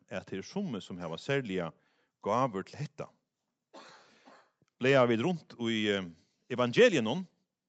at det er som heva særlige gaver til hetta. Blea vi rundt i eh, evangelien hon,